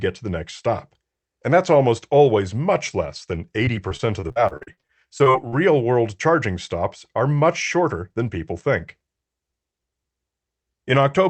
get to the next stop. And that's almost always much less than 80% of the battery. So real world charging stops are much shorter than people think. In October